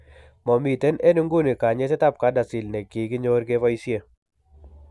Momiten en inguni kanyaiset ab CADASIL nekikenyor koboisie